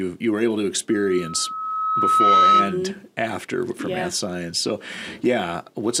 you you were able to experience before and mm-hmm. after for yeah. math science. So, yeah, what's